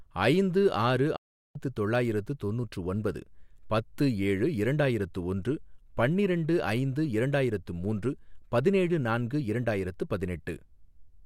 ஐந்து ஆறு ஆயிரத்து தொள்ளாயிரத்து தொண்ணுற்று ஒன்பது பத்து ஏழு இரண்டாயிரத்து ஒன்று பன்னிரெண்டு ஐந்து இரண்டாயிரத்து மூன்று பதினேழு நான்கு இரண்டாயிரத்து பதினெட்டு